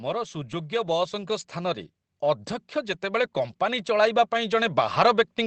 ଆମର ସୁଯୋଗ୍ୟ ବସ୍‌ଙ୍କ ସ୍ଥାନରେ ଅଧ୍ୟକ୍ଷ ଯେତେବେଳେ କମ୍ପାନୀ ଚଳାଇବା ପାଇଁ ଜଣେ ବାହାର ବ୍ୟକ୍ତିଙ୍କୁ